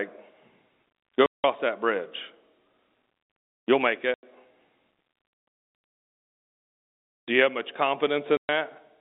go cross that bridge? You'll make it. Do you have much confidence in that?